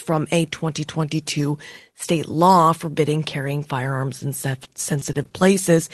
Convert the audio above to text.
from a 2022 state law forbidding carrying firearms in sensitive places,